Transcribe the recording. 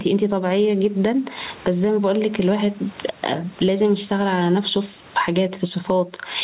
انت طبيعيه جدا بس زي ما بقول لك الواحد آه، لازم يشتغل على نفسه في حاجات في صفات